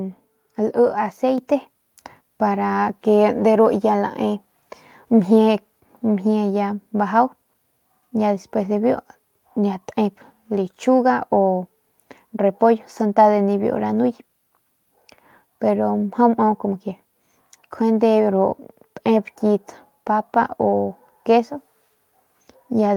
te li aceite y para que ru lae mjie ya bajau y despues de biu ya tep lechuga o repollo nda de biu ranuye daua pero mjau mau comoquiera njuande tep kit papa o queso y ya